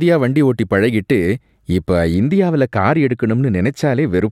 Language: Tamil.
வண்டி ஓட்டி பழகிட்டு, இப்ப இந்தியாவுல கார் எடுக்கணும்னு நினைச்சாலே